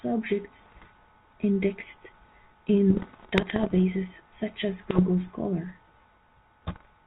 subject-indexed in databases such as Google Scholar.